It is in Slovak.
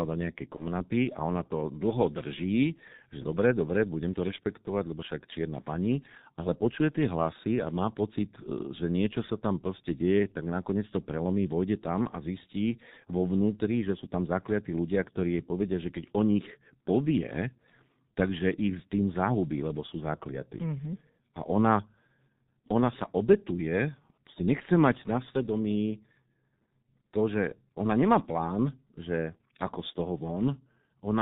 do nejakej komnaty a ona to dlho drží, že dobre, dobre, budem to rešpektovať, lebo však čierna pani, ale počuje tie hlasy a má pocit, že niečo sa tam proste deje, tak nakoniec to prelomí, vojde tam a zistí vo vnútri, že sú tam zakliatí ľudia, ktorí jej povedia, že keď o nich povie, takže ich tým zahubí, lebo sú zakliatí. Mm-hmm. A ona ona sa obetuje proste nechce mať na svedomí to, že ona nemá plán, že ako z toho von, ona